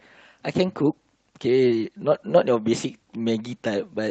I can cook K not not the basic maggie type but